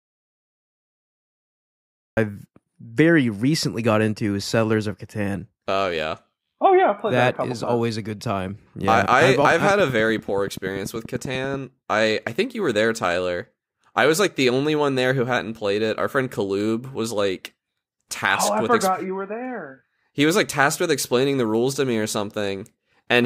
I've very recently got into is Settlers of Catan. Oh yeah. Oh yeah, I played that. That is times. always a good time. Yeah, I, I, I've, I've had a very poor experience with Catan. I I think you were there, Tyler. I was like the only one there who hadn't played it. Our friend Kalub was like tasked. Oh, I with forgot exp- you were there. He was like tasked with explaining the rules to me or something, and